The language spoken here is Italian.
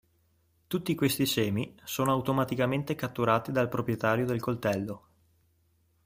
Tutti questi semi sono automaticamente catturati dal proprietario del coltello.